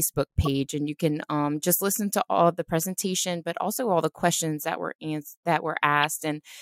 Facebook page. And you can um, just listen to all the presentation, but also all the questions that were, ans- that were asked and,